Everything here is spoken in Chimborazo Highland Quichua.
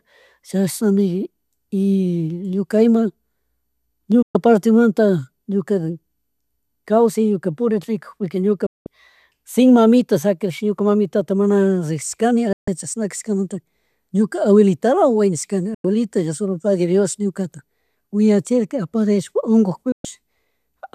chashnami y ñuka ima ñuka partemanta ñuka kawsay ñuka puri rikukpika ñukapish sin mamita shaquirish ñuka mamitata mana rickshirkani alli chashna kashkamanta ñuka abuelitalawan winashkani, abuelita diosolopague Dios ñukata wiñachirka aparishpa, unkupipish